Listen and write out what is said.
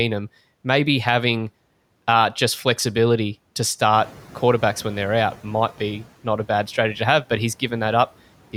Keenum, maybe having." uh, just flexibility to start quarterbacks when they're out might be not a bad strategy to have, but he's given that up